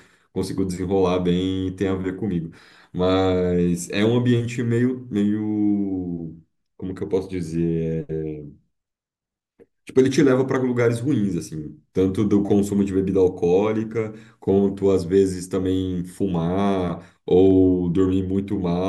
consigo desenrolar bem e tem a ver comigo. Mas é um ambiente meio, meio, como que eu posso dizer? Tipo, ele te leva para lugares ruins, assim, tanto do consumo de bebida alcoólica, quanto às vezes também fumar ou dormir muito